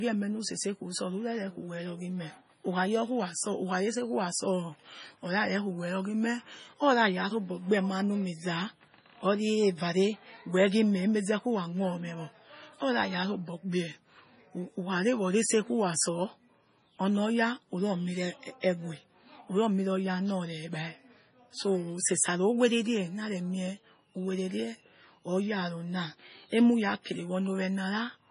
okhagiemeh nutsese khu sor rarerekhi werogimeh ukhayor uraso ukharese kurasor ora rekhiwerogimeh orayarogbobie man umuza ori eh vare wehgimeh emeze uramuomewor orayaro obo gbie ukharewo resekura sor onoya uromere eh ewe uromeroya nor regbai so sese aro uwererie na remie uwererie oyaro nah emura kere wono owenara